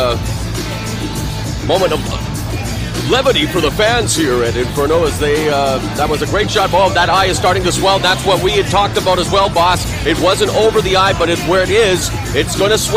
uh, moment of levity for the fans here at Inferno as they, uh, that was a great shot. Bob, that eye is starting to swell. That's what we had talked about as well, boss. It wasn't over the eye, but it's where it is, it's going to